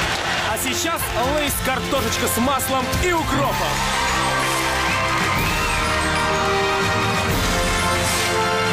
А сейчас Лейс картошечка с маслом и укропом.